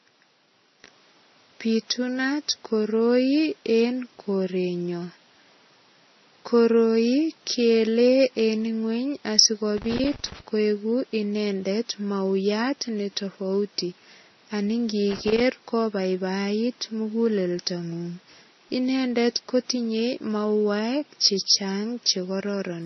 Pitunat koroi en korenyo. Koroi keele en ingwony asigopit koegu inendet mauyat ne tofauti. Ani ngiger kobaibait muguleldangung. Inendet kotinyei mauwek che chang che kororonen.